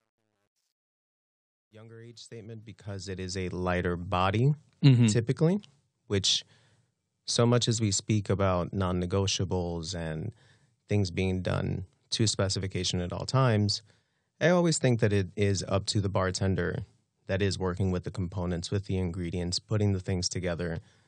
something that's younger age statement because it is a lighter body mm-hmm. typically, which so much as we speak about non negotiables and things being done to specification at all times, I always think that it is up to the bartender that is working with the components, with the ingredients, putting the things together